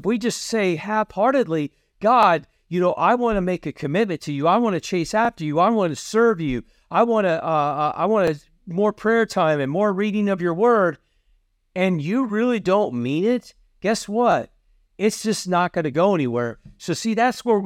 we just say half-heartedly, God, you know, I want to make a commitment to you. I want to chase after you. I want to serve you. I want to, uh, uh, I want to more prayer time and more reading of your word. And you really don't mean it. Guess what? it's just not going to go anywhere. So, see, that's where